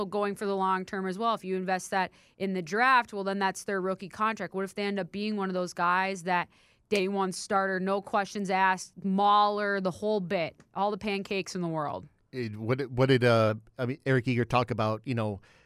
going for the long term as well. If you invest that in the draft, well, then that's their rookie contract. What if they end up being one of those guys that day one starter, no questions asked, Mauler, the whole bit, all the pancakes in the world? It, what, what did uh, I mean, Eric Eager talk about? You know,